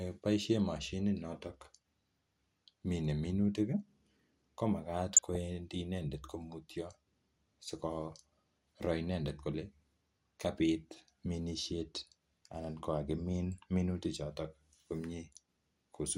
nebaishen mashinit niton kominenminutik komakat kowendit ineket komutio sikonai inendet Kole kabit minishet anan kokakimin minutik choton komie